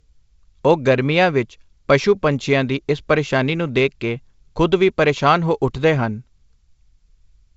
ਉਹ ਗਰਮੀਆਂ ਵਿੱਚ ਪਸ਼ੂ ਪੰਛੀਆਂ ਦੀ ਇਸ ਪਰੇਸ਼ਾਨੀ ਨੂੰ ਦੇਖ ਕੇ ਖ਼ੁਦ ਵੀ ਪਰੇਸ਼ਾਨ ਹੋ ਉੱਠਦੇ ਹਨ।